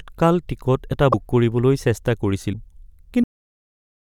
tatkal ticket এটা book কৰিবলৈ চেষ্টা কৰিছিলো